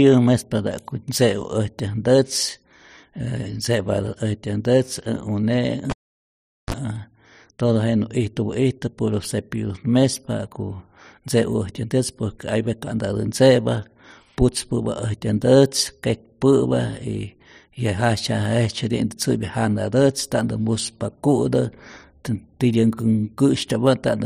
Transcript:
mespatä ja'ku't ntze'u äjtyän ntätz, ee ntze'patät äjtyät ntätz, äj une', äj todo jenäs ijtupä'istä puro cepillutät mespa ja'ku ntze'u äjtyä ntätz, por que hay vece ka'ntatä ntze'pa putzpä'pa äjtyä ntätz, kekpä'pä y je jajtzya jejtzyeti'ntäá tzä'pya jana tätz, nta'ntä muspa ku'tä kä ntityä nkä nkä'sytyo'pa, nta'ntä